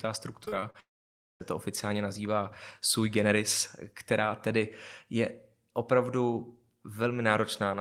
struktura, to oficiálně nazývá sui generis, která tedy je opravdu velmi náročná